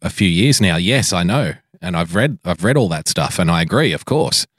a few years now. Yes, I know, and I've read I've read all that stuff, and I agree, of course.